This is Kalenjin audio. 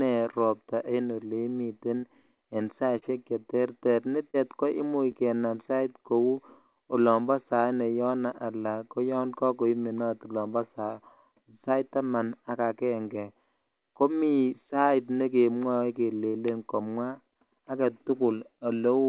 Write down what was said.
unee robta en oleimiten en saishek cheterter, nitet ko imuch kenam sait kouu olombo saine yono alaan ko yoon kokoimenot olombo saitaman ak akenge, komii sait nekemwoe kelelen komwaa aketukul oleuu